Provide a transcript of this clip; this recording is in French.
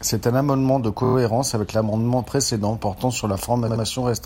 C’est un amendement de cohérence avec l’amendement précédent, portant sur la formation